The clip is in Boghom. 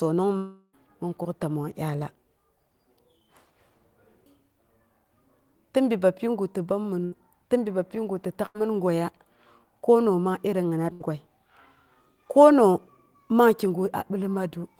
sonong min kuk təmong dyaala. Tɨnn bi bapyi gu ti bəom mɨnu, tin bi bapyi gu tɨ takmin goiya, koonoh man iri ginat goi, konooh man kigu a bilomatru.